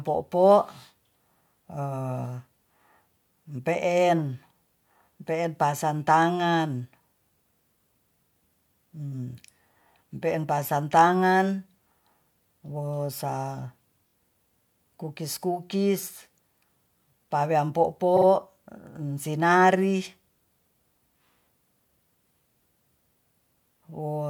po'po empeen pasan tangan peen pasan tangan mosa kukis-kukis pawean po'po sinari